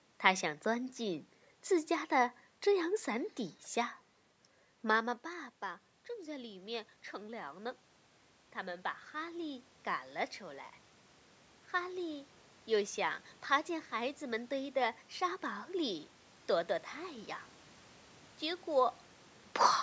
他想钻进自家的遮阳伞底下。妈妈、爸爸正在里面乘凉呢。他们把哈利赶了出来。哈利又想爬进孩子们堆的沙堡里躲躲太阳，结果，啪！